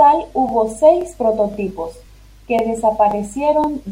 total, hubo seis prototipos, que desaparecieron